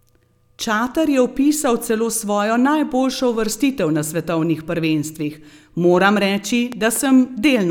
Čater je vpisal celo svojo najboljšo uvrstitev na svetovnih prvenstvih: "Moram reči, da sem delno